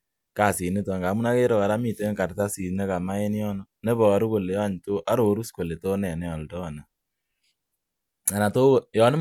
kasiniton amun agere kora miten kartasit nekama en nyon neboru kole tos nee neoldo. Ara tos yo